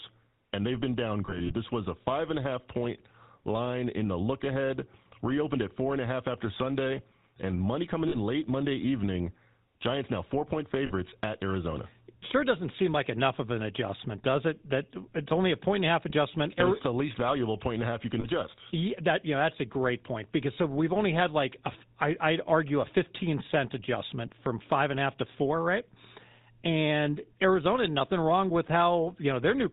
and they've been downgraded. This was a five and a half point line in the look ahead, reopened at four and a half after Sunday, and money coming in late Monday evening. Giants now four point favorites at Arizona. Sure doesn't seem like enough of an adjustment, does it? That it's only a point and a half adjustment. And er it's the least valuable point and a half you can adjust. Yeah, that you know that's a great point because so we've only had like a, I, I'd argue a fifteen cent adjustment from five and a half to four, right? And Arizona, nothing wrong with how you know their new